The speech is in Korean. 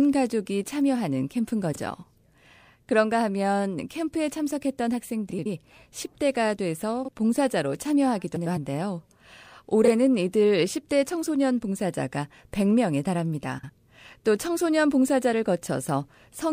가족이 참여하는 캠프인 거죠. 그런가 하면 캠프에 참석했던 학생들이 10대가 돼서 봉사자로 참여하기도 하는데요. 올해는 이들 10대 청소년 봉사자가 100명에 달합니다. 또 청소년 봉사자를 거쳐서 성인